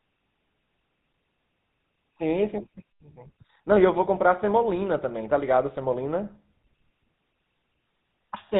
Sim, sim, sim, sim, sim. Não, e eu vou comprar semolina também, tá ligado? Semolina. A